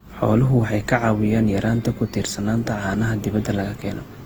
Xooluhu waxay ka caawiyaan yaraynta ku tiirsanaanta caanaha dibadda laga keeno.